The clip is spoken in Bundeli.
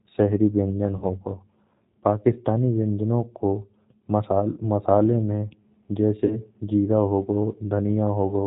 शहरी व्यंजन हों। पाकिस्तानी व्यंजनों में मसाले जैसे जीरा हो, धनिया हो,